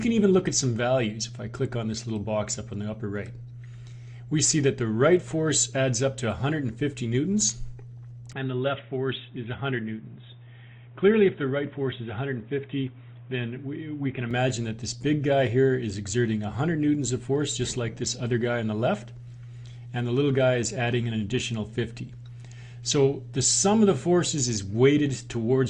can even look at some values if I click on this little box up on the upper right. We see that the right force adds up to 150 newtons and the left force is 100 newtons. Clearly if the right force is 150 then we, we can imagine that this big guy here is exerting 100 newtons of force just like this other guy on the left and the little guy is adding an additional 50. So the sum of the forces is weighted towards